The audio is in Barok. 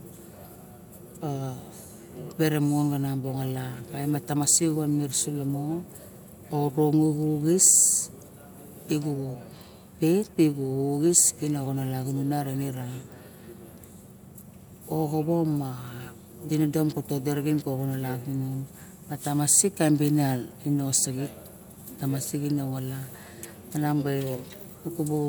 a pere mong nam bong a la ma tamasik solo mo orong uxis dibu keit dibu xis ke nongon ne lagunon ne ra oxavo ma dinidom ka to di raxin ke lagunon moxono lagunon ma tamasik kaim bala ne oxasit tamasik nongola mang ba kubu